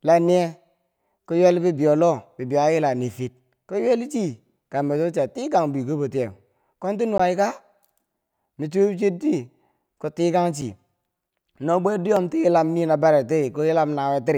niye, ko ywel bibeiyo loh bibeiyo a yila niffir. ko nywel chi kambo ya chiya tikang bwikobo tiyeu kom ti nuwai ka? mi cho bichuwot ti, ko tikang chi no bwe dwiyomti yilam nii nabare ti ko yilam nawiye tiri